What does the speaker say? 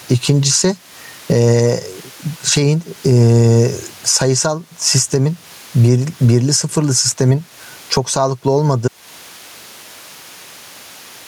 İkincisi eee, şeyin eee, sayısal sistemin bir, birli sıfırlı sistemin çok sağlıklı olmadığı